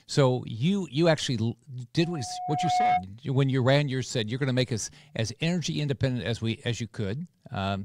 So you you actually did what you said when you ran. You said you're going to make us as energy independent as we as you could, um,